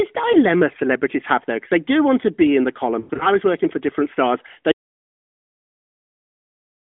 this dilemma celebrities have though, because they do want to be in the columns. When I was working for different stars, they do